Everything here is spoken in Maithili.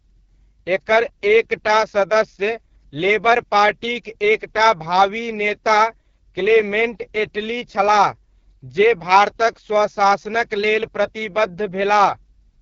एकर एक टा सदस्य लेबर पार्टीक एक टा भावी नेता क्लेमेण्ट एटली छलाह जे भारतक स्वशासनक लेल प्रतिबद्ध भेलाह।